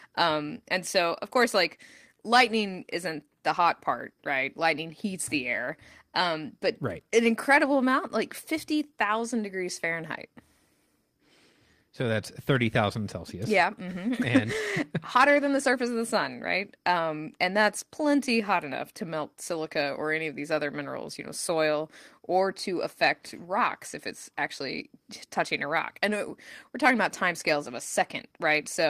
Um, and so of course, like lightning isn't the hot part, right? Lightning heats the air. Um, but right. an incredible amount, like 50,000 degrees Fahrenheit. So that's 30,000 Celsius. Yeah. Mm-hmm. And hotter than the surface of the sun, right? Um, and that's plenty hot enough to melt silica or any of these other minerals, you know, soil, or to affect rocks if it's actually touching a rock. And it, uh, we're talking about time scales of a second, right? So